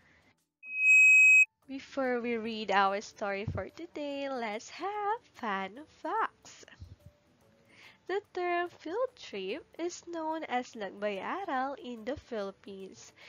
Before we read our story for today, let's have fun facts. The term field trip is known as Lakbay-aral in the Philippines.